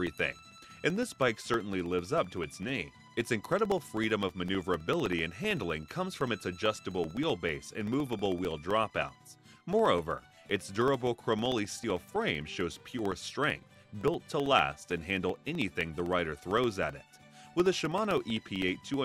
everything. And this bike certainly lives up to its name. Its incredible freedom of maneuverability and handling comes from its adjustable wheelbase and movable wheel dropouts. Moreover, its durable chromoly steel frame shows pure strength, built to last and handle anything the rider throws at it with a Shimano EP8